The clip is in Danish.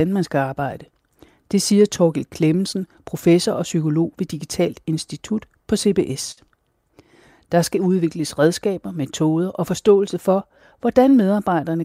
man skal arbejde. Det siger Torgild Klemmensen, professor og psykolog ved Digitalt Institut på CBS. Der skal udvikles redskaber, metoder og forståelse for, hvordan medarbejderne